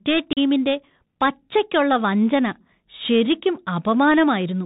ടീമിന്‍റെ പച്ചയ്ക്കൊള്ള വഞ്ചന ശരിക്കും അപമാനമായിരുന്നു.